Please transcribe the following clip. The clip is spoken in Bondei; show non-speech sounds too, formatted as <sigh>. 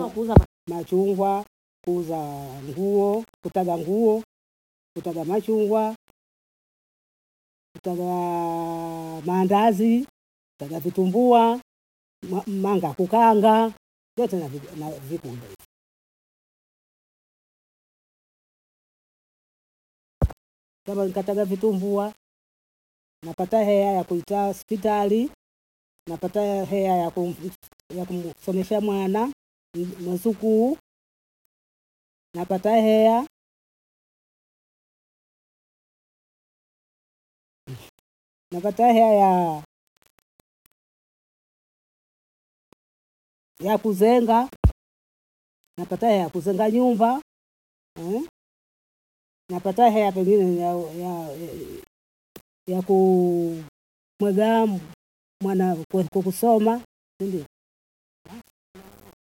<noise> machungwa, kuuza nguo, kutaga nguo, kutaga machungwa, kutaga maandazi, kutaga vitumbua, m- mma- manga kukaanga vyote navijua navipenda hivi. <noise> Tena nkataga vitumbua napata hela ya kuitaa spitali, napata hela ya kumss kumsomesha mwana m- musukuu, napata hela <laughs> napata hela yaa <hesitation> ya kuzenga, napata hela ya kuzenga nyumba, napata hela ya <unintelligible> ya kuu <hesitation> mwegamu mwana ku- kusoma si ndio. basi nimemaliza.